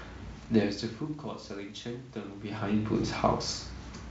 there is a food court selling Cheng Tng behind Boone's house